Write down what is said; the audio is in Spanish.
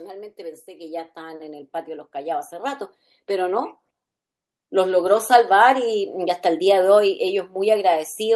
personalmente pensé que ya estaban en el patio de los callados hace rato, pero no, los logró salvar y, y hasta el día de hoy ellos muy agradecidos